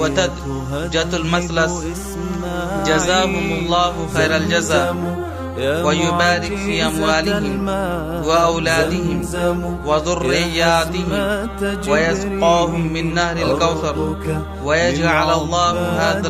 وتد جت المثلث جزاهم الله خير الجزاء ويبارك في أموالهم وأولادهم وذرياتهم ويسقاهم من نهر الكوثر ويجعل الله هذا